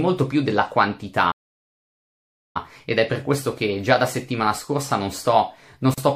molto più della quantità ed è per questo che già da settimana scorsa non sto non sto